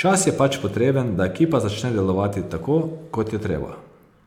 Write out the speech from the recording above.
Čas je pač potreben, da ekipa začne delovati tako, kot je treba.